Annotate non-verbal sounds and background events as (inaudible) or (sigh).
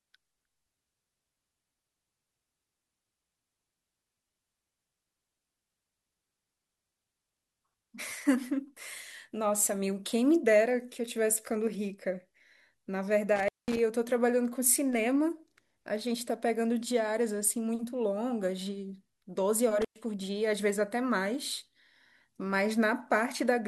(laughs) Nossa, amigo, quem me dera que eu estivesse ficando rica. Na verdade, eu tô trabalhando com cinema. A gente tá pegando diárias assim muito longas, de 12 horas por dia, às vezes até mais. Mas na parte da